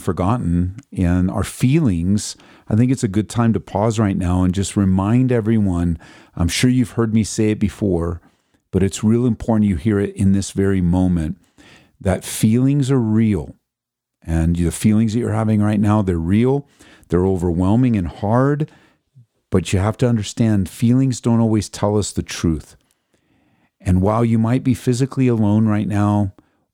forgotten in our feelings. I think it's a good time to pause right now and just remind everyone. I'm sure you've heard me say it before, but it's real important you hear it in this very moment that feelings are real. And the feelings that you're having right now, they're real, they're overwhelming and hard but you have to understand feelings don't always tell us the truth. And while you might be physically alone right now,